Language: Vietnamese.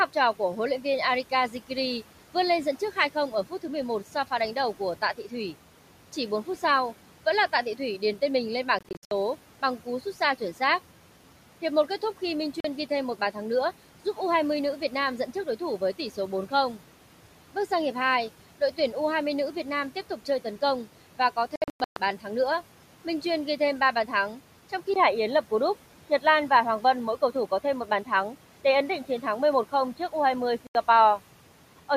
học trò của huấn luyện viên Arika Zikiri vươn lên dẫn trước 2-0 ở phút thứ 11 sau pha đánh đầu của Tạ Thị Thủy. Chỉ 4 phút sau, vẫn là Tạ Thị Thủy điền tên mình lên bảng tỷ số bằng cú sút xa chuẩn xác. Hiệp 1 kết thúc khi Minh Chuyên ghi thêm một bàn thắng nữa, giúp U20 nữ Việt Nam dẫn trước đối thủ với tỷ số 4-0. Bước sang hiệp 2, đội tuyển U20 nữ Việt Nam tiếp tục chơi tấn công và có thêm 7 bàn thắng nữa. Minh Chuyên ghi thêm 3 bàn thắng, trong khi Hải Yến lập cú đúp. Nhật Lan và Hoàng Vân mỗi cầu thủ có thêm một bàn thắng để ấn định chiến thắng 11-0 trước U20 Singapore. Ở